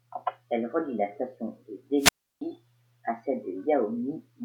Elle relie la station de Dainichi à celle de Yaominami.